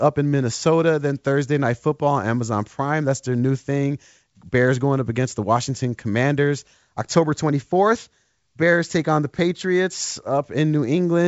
up in Minnesota. Then Thursday Night Football, Amazon Prime. That's their new thing. Bears going up against the Washington Commanders. October 24th, Bears take on the Patriots up in New England.